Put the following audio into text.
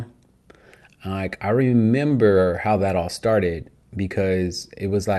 Like, I remember how that all started because it was